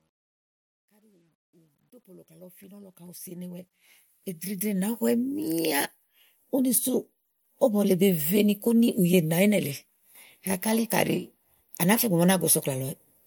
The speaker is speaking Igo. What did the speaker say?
kàɖi ùú dò polo ùklà lɔfi nɔ́lɔ kàɖi ù senewɛ, èdreèdreni nàa noɔwɔ míá, úni súù, ówó mòole be ve ni kó ní ùye nìna ínɛ lèe kàká lí kàɖi ànàá fíà ìgbè màa únáa go so ùklà lɔwɛ